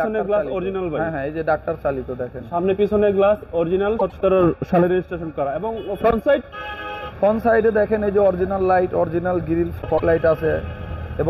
পিছনে glass original ভাই হ্যাঁ, হ্যাঁ এই যে ডাক্তার চালিত দেখেন পিছনে গ্লাস অরিজিনাল সালের রেজিস্ট্রেশন করা এবং ফ্রন্ট সাইড ফ্রন্ট সাইডে দেখেন এই যে original light original grill fog light আছে এবং